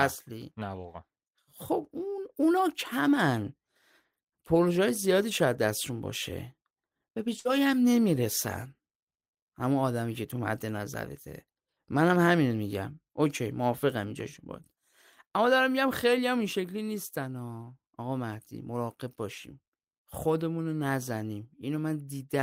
وصلی نه واقعا خب اون اونا کمن پروژه های زیادی شاید دستشون باشه و به جای هم نمیرسن همون آدمی که تو مد نظرته منم همین میگم اوکی موافقم اینجاش بود اما دارم میگم خیلی هم این شکلی نیستن ها آقا مهدی مراقب باشیم خودمون رو نزنیم اینو من دیدم